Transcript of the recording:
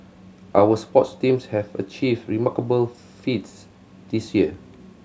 our sports teams have achieve remarkable feats this year